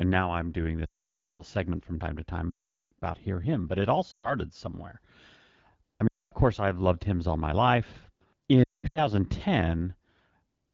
and now I'm doing this segment from time to time about Hear Him, but it all started somewhere. I course, I've loved hymns all my life. In 2010,